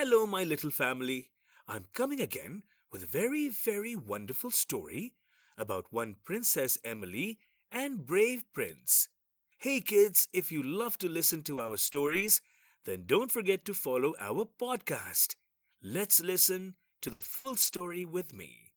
Hello, my little family. I'm coming again with a very, very wonderful story about one Princess Emily and Brave Prince. Hey, kids, if you love to listen to our stories, then don't forget to follow our podcast. Let's listen to the full story with me.